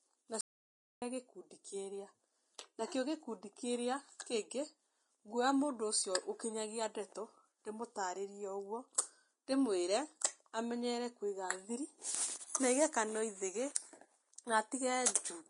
na gĩkundi kĩrĩa, na kĩo gĩkundi kĩrĩa kĩngĩ nguoya mũndũ ũcio ũkinyagia ndeto ndĩmũtarĩrie o ũguo, ndĩmwĩre amenye kũiga thiiri na aige kanua ithĩgĩ na atige njukũ